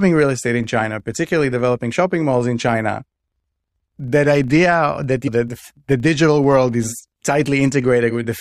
real estate in China, particularly developing shopping malls in China, that idea that the, the, digital world is tightly integrated with the